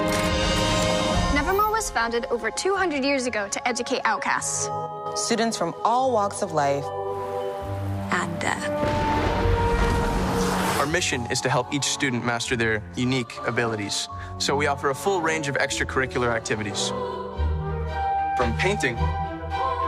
Nevermore was founded over 200 years ago to educate outcasts. Students from all walks of life Our mission is to help each student master their unique abilities. So we offer a full range of extracurricular activities. From painting